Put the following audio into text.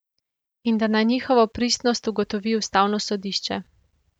In da naj njihovo pristnost ugotovi ustavno sodišče.